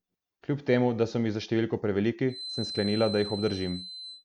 Kljub temu, da so mi za številko preveliki, sem sklenila, da jih obdržim.